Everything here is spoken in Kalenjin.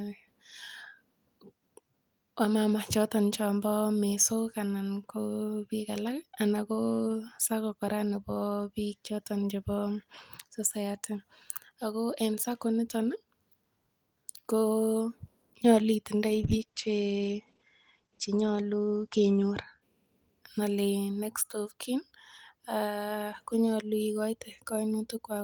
wamama choto che bo mesok anan ko SACCo kora nebo biik choto chebo society ago en SACCO inito ko nyolu itindoi biik che nyolu kenyor. Nnole iin next of kin konyolu igoite kainutikwak